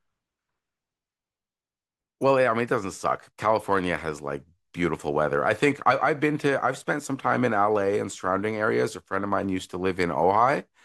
Well, yeah, I mean, it doesn't suck. California has like beautiful weather. I think I, I've been to, I've spent some time in LA and surrounding areas. A friend of mine used to live in Ojai,